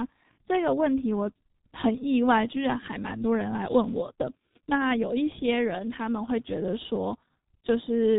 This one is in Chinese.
这个问题我很意外，居然还蛮多人来问我的。那有一些人他们会觉得说，就是